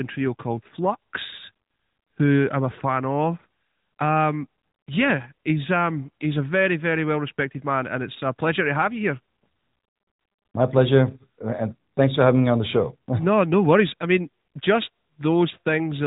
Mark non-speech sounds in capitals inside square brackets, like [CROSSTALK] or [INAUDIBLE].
trio called Flux, who I'm a fan of. Um, yeah, he's um, he's a very very well respected man, and it's a pleasure to have you here. My pleasure, uh, and Thanks for having me on the show. [LAUGHS] no, no worries. I mean, just those things